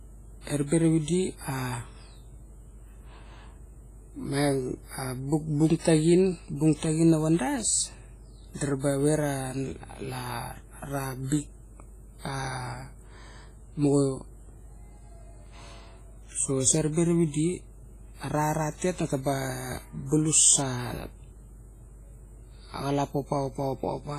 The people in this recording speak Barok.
ereve re vidi a menga a bung taxin bung taxin na vandas dira ve ra la ra bik a muxo suo sa ribera vidi a ra- ra tet na ta ba balus axalap opa- opa opa- opa